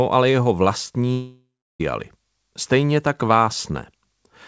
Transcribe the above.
ale jeho vlastní nepřijali. Stejně tak vás ne.